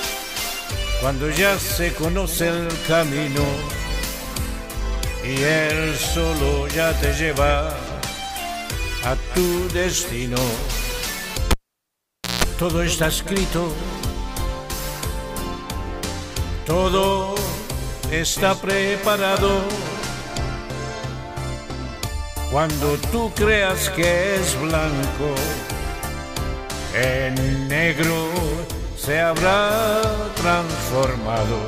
cuando ya se conoce el camino y él solo ya te lleva a tu destino. Todo está escrito, todo está preparado. Cuando tú creas que es blanco, en negro se habrá transformado.